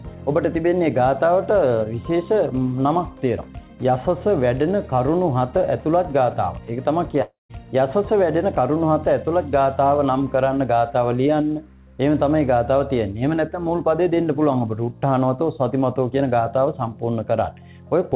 ඔබට තිබෙන්නේ ගාථාවට විශේෂ නමක් තේරම්. යසස වැඩෙන කරුණු හත ඇතුළත් ගාථාව එක තම කියන්න. යසස වැඩෙන කරුණු හත ඇතුළත් ගාථාව නම් කරන්න ගාථාව ලියන්න ඒම තමයි ගාතාව තිය නිම නැත මුල් පදේ දෙන්න පුළුවන්ට උට්ටානොතෝ සතිමතෝ කියන ගාතාව සම්පූර්ණ කරන්න ඔය